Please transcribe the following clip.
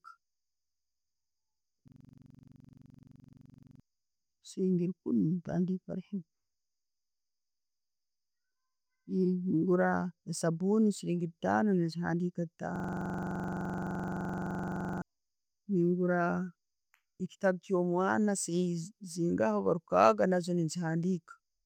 siringi rukumi nempadika, nengura esabuuni siringi bitaano nezihandika bitaano, nengura ekitaabo kyomwana siringi zinga orba rukaaga nazo nezihandiika.